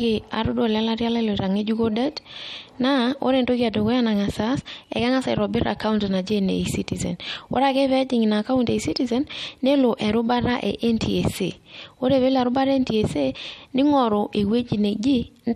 atadua olelatia lai oitang'ejuko det, naa ore entoki edukuya nang'as, ekeng'as aitobir account naji ene e-citizen. Ore ake peejing' ina account e e-citizen ,nelo erubata e NTSA. Ore pelo erubata e NTSA, ning'oru ewueji neji